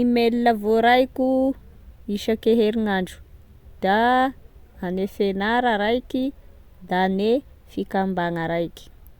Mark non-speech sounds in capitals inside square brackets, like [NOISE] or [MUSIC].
mail voaraiko isake herignandro da ane fenara raiky da ane [HESITATION] fikambagna raiky.